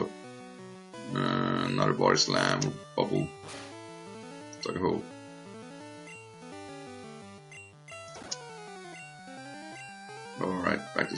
Uh, another body slam, bubble. Dug a hole. Alright, back to